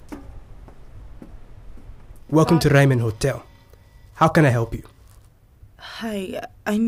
Welcome to Raymond Hotel. How can I help you? Hi, I